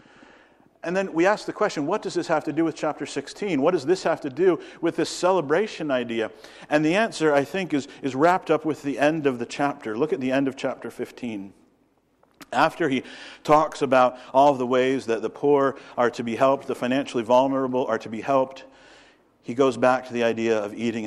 And then we ask the question what does this have to do with chapter 16? What does this have to do with this celebration idea? And the answer, I think, is, is wrapped up with the end of the chapter. Look at the end of chapter 15. After he talks about all of the ways that the poor are to be helped, the financially vulnerable are to be helped, he goes back to the idea of eating